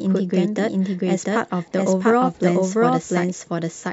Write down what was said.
could then be integrated as part of the overall plans for the site